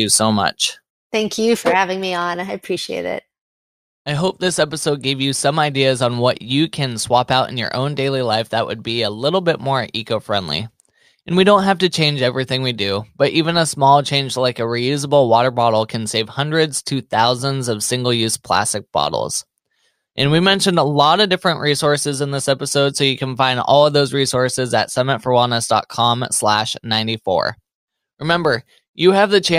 you so much thank you for having me on i appreciate it I hope this episode gave you some ideas on what you can swap out in your own daily life that would be a little bit more eco friendly. And we don't have to change everything we do, but even a small change like a reusable water bottle can save hundreds to thousands of single use plastic bottles. And we mentioned a lot of different resources in this episode, so you can find all of those resources at summitforwellness.com slash 94. Remember, you have the